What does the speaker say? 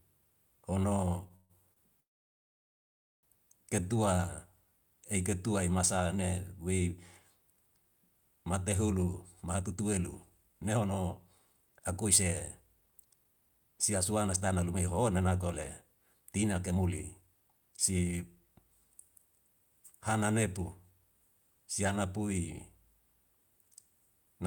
ono ketua, ei ketua i'masa ne we mate holu matutu welu ne hono akuise sia suhana nanalu meho nana kole tina kemuli si hana netu si ana pui